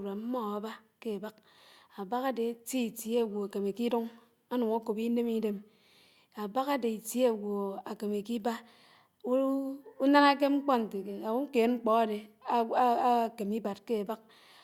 mmò ábá ké Ábák Ábák ádé itié ágwò kémété idùñ ánùñ ákòb íném idem. Ábak ádé iti ágwò ákeméké íbá ùnánáké mkpó ñtékéd and ùƙéd mkpó ádè ákèm ibád ké Ábáki